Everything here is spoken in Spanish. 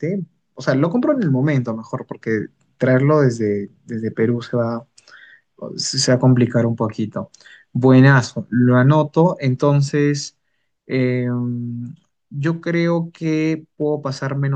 O sea, lo compro en el momento mejor, porque traerlo desde, desde Perú se va, se va a complicar un poquito. Buenazo, lo anoto. Entonces, eh, yo creo que puedo pasar menos